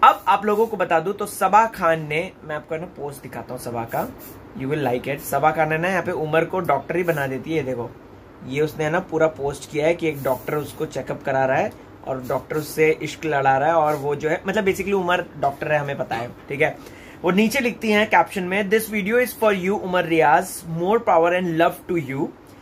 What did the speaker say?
अब आप लोगों को बता दू तो सबा खान ने मैं आपको ना पोस्ट दिखाता हूँ सबा का you will like it Saba Khan ने ना यहाँ पे उमर को डॉक्टर ही बना देती है देखो ये उसने ना पूरा पोस्ट किया है कि एक डॉक्टर उसको चेकअप करा रहा है और डॉक्टर उससे इश्क लड़ा रहा है और वो जो है मतलब बेसिकली उमर डॉक्टर है हमें पता है ठीक है वो नीचे लिखती हैं कैप्शन में this video is for you Umar Riyaz more power and love to you